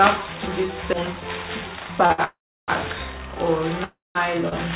wrapped in this bag or nylon